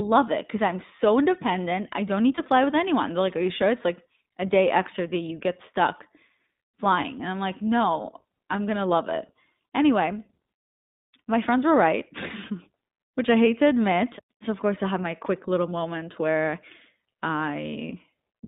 love it because I'm so independent. I don't need to fly with anyone. They're like, Are you sure? It's like a day extra that you get stuck flying. And I'm like, No, I'm going to love it. Anyway, my friends were right, which I hate to admit. So, of course, I had my quick little moment where I